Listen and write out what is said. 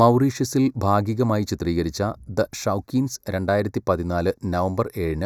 മൗറീഷ്യസിൽ ഭാഗികമായി ചിത്രീകരിച്ച ദ ഷൗക്കീൻസ് രണ്ടായിരത്തി പതിനാല് നവംബർ ഏഴിന്